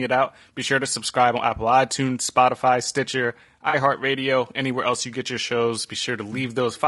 it out. Be sure to subscribe on Apple iTunes, Spotify, Stitcher, iHeartRadio, anywhere else you get your shows. Be sure to leave those five